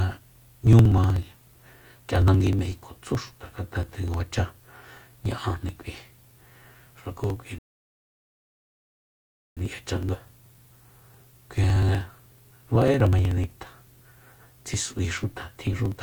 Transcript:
'ñú ma k'ia nangui mejiko tsú xuta ngat'a nde kuacha ña'ájni k'ui xuku k'ui ni'ya changá kuinga ba'ére mañanita tsi s'ui xuta tjin xuta xi tsikjanere kojunto